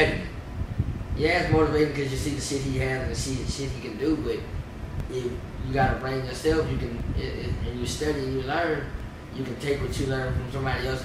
study. Yeah, it's motivating because you see the shit he has and see the shit, he can do. But if you gotta bring yourself, you can it, it, and you study and you learn. You can take what you learn from somebody else